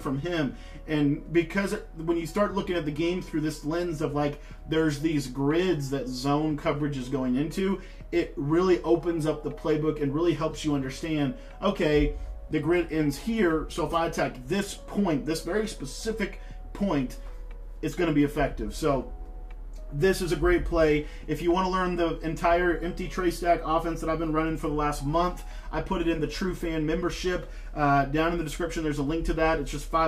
from him. And because it, when you start looking at the game through this lens of like, there's these grids that zone coverage is going into, it really opens up the playbook and really helps you understand, okay, the grid ends here. So if I attack this point, this very specific point, it's going to be effective. So this is a great play. If you want to learn the entire empty Trey stack offense that I've been running for the last month, I put it in the True Fan membership. Uh, down in the description, there's a link to that. It's just five